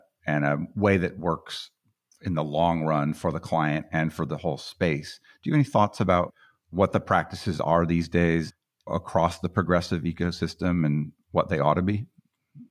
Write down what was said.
and a way that works in the long run for the client and for the whole space. Do you have any thoughts about what the practices are these days across the progressive ecosystem and what they ought to be?